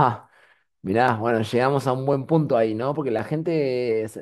va. Mirá, bueno, llegamos a un buen punto ahí, ¿no? Porque la gente, es-